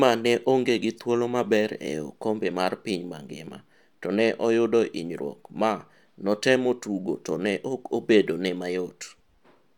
ne onge gi thuolo maber e okombe mar piny mangima to ne oyudo hinyruok ma notemo tugo to ne ok obedo ne mayot.